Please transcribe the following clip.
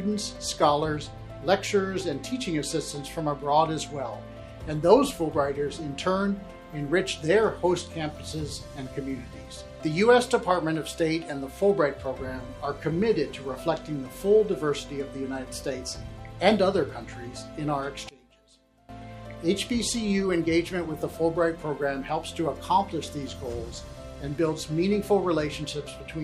students, scholars, lecturers, and teaching assistants from abroad as well, and those Fulbrighters in turn enrich their host campuses and communities. The U.S. Department of State and the Fulbright program are committed to reflecting the full diversity of the United States and other countries in our exchanges. HBCU engagement with the Fulbright program helps to accomplish these goals and builds meaningful relationships between